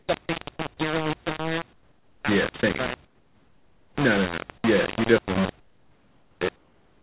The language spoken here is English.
something even eerily similar. Not yeah, really same. Surprised. No, no, no. Yeah, you definitely